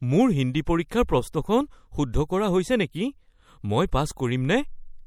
মোৰ হিন্দী পৰীক্ষাৰ প্ৰশ্নখন শুদ্ধ কৰা হৈছে নেকি? মই পাছ কৰিমনে? (ছাত্ৰ)